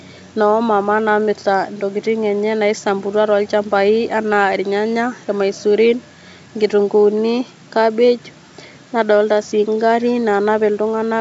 , noomama namirta intokitin enye naisamputua tolchambai anaa irnyanya irmaisurin , nkitunguuni ,cabbage, nadolta sii ngarin nanap iltunganak